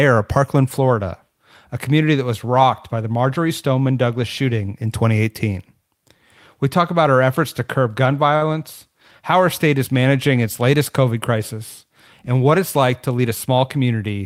mayor of Parkland, Florida, a community that was rocked by the Marjory Stoneman Douglas shooting in 2018. We talk about her efforts to curb gun violence, how our state is managing its latest COVID crisis, and what it's like to lead a small community